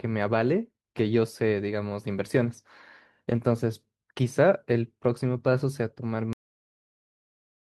que me avale, que yo sé, digamos, de inversiones. Entonces, quizá el próximo paso sea tomarme